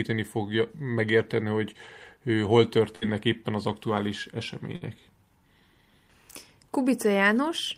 segíteni fogja megérteni, hogy hol történnek éppen az aktuális események. Kubica János